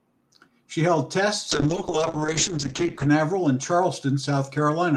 She held tests and local operations at Cape Canaveral and Charleston, South Carolina.